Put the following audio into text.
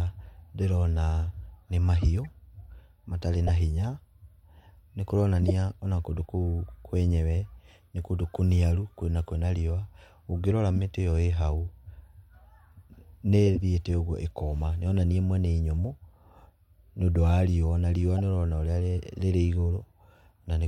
ndĩrona nĩ mahiũ matarĩ na hinya, nĩ kũronania ona kũndũ kũu kwenyewe nĩ kũndũ kũniaru kũndũ kwĩ na riũa. Ũngĩrora mĩtĩ ĩyo ĩ hau nĩ ĩthiĩte ũguo ĩkoma, nĩ ũrona ĩmwe nĩ nyũmũ nĩũndũ wa riũa na riũa nĩ ũrona ũrĩa rĩrĩ igũrũ na nĩ